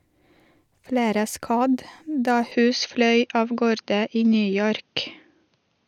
Flere ble skadd da hus fløy av gårde i New York.